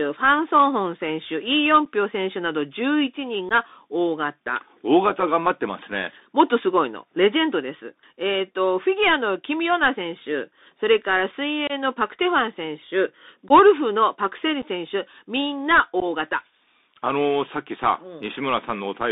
ファン・ソンホン選手、イ・ヨンピョ選手など11人が大型。大型頑張ってますね。もっとすごいの。レジェンドです。えっ、ー、と、フィギュアのキム・ヨナ選手、それから水泳のパク・テファン選手、ゴルフのパク・セリ選手、みんな大型。あのー、さっきさ、うん、西村さんのお便り